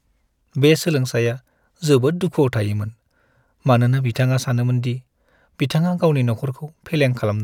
बे सोलोंसाया जोबोद दुखुआव थायोमोन, मानोना बिथाङा सानोमोन दि बिथाङा गावनि नखरखौ फेलें खालामदोंमोन।